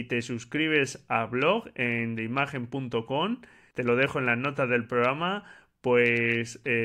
te suscribes a blog en deimagen.com, te lo dejo en las notas del programa, pues eh,